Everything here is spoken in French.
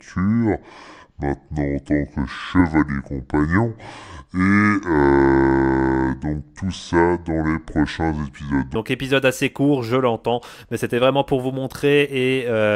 aventure, maintenant en tant que chevalier compagnon. Et euh, donc tout ça dans les prochains épisodes. Donc épisode assez court, je l'entends, mais c'était vraiment pour vous montrer et...